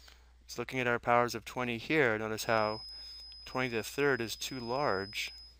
So looking at our powers of 20 here, notice how 20 to the third is too large.